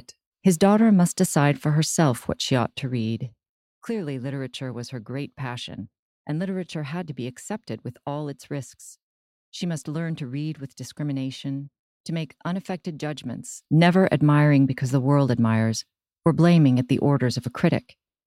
it, his daughter must decide for herself what she ought to read. Clearly, literature was her great passion, and literature had to be accepted with all its risks. She must learn to read with discrimination, to make unaffected judgments, never admiring because the world admires, or blaming at the orders of a critic.